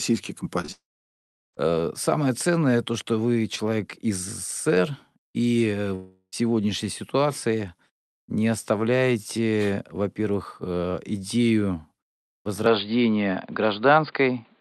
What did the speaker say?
российский композитор. Э, самое ценное то, что вы человек из СССР, и э, сегодняшней ситуации не оставляете, во-первых, э, идею возрождения гражданской и